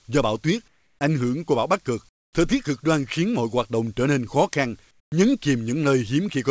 do bão tuyết Ảnh hưởng của bão Bắc Cực, thời tiết cực đoan khiến mọi hoạt động trở nên khó khăn, nhấn chìm những nơi hiếm khi có